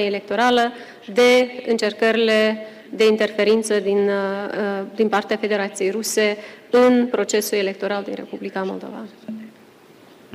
electorală, de încercările de interferință din, uh, uh, din partea Federației Ruse în procesul electoral din Republica Moldova.